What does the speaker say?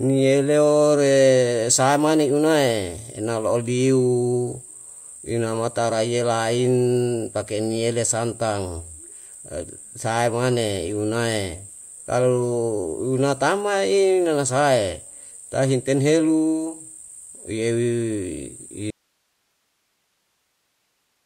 neureure saha mane unae na lauliu enamata reye lain pakeinele santan saemane yunae kalu yunatama mae yunatama nala sae tahe hiten helu yei